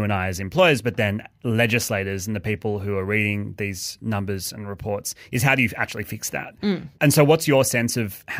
and I as employers, but then legislators and the people who are reading these numbers and reports, is how do you actually fix that? Mm. And so, what's your sense of how